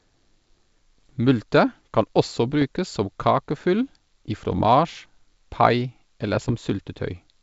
Multer kan også brukes som kakefyll, i fromasj, pai eller som syltetøy.